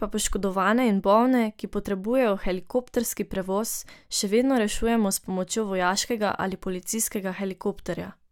pa poškodovane in bolne, ki potrebujejo helikopterski prevoz, še vedno rešujemo s pomočjo vojaškega ali policijskega helikopterja.